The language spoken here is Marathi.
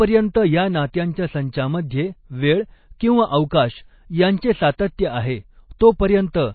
जोपर्यंत या नात्यांच्या संचामध्ये वेळ किंवा अवकाश यांचे सातत्य आहे, तोपर्यंत